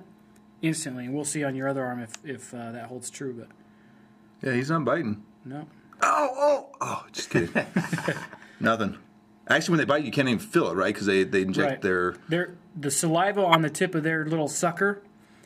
instantly. And we'll see on your other arm if, if uh, that holds true. But Yeah, he's not biting. No. Oh, oh, oh, just kidding. Nothing. Actually, when they bite, you can't even feel it, right? Because they, they inject right. their... their the saliva on the tip of their little sucker